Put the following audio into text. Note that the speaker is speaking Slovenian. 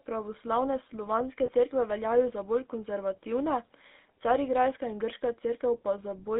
pravoslavne slovanske cerkve veljajo za bolj konservativne, Carigrajska in grška cerkev pa za bolj